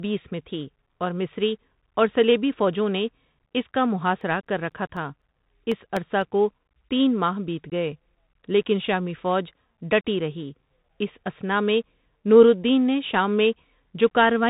Bilbeis میں تھی اور مصری اور صلیبی فوجوں نے اس کا محاصرہ کر رکھا تھا اس عرصہ کو تین ماہ بیت گئے، لیکن شامی فوج ڈٹی رہی اس اثنا میں نور الدین نے شام میں جو کارروائیں